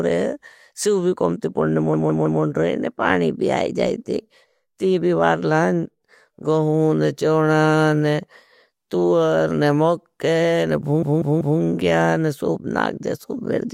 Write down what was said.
बाते हैं। शिवन मावन पुन्द हरे फृद और पानी थूळा रखें ती भी वार लान गहून, चोणान, तूरन, मोकन, भुंग्यान, सूप नागज़े, सूप वेरजिन